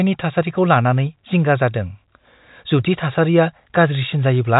थासारिखौ लानानै जिंगा जादों। जुदि थासारिया गाज्रिसिन जायोब्ला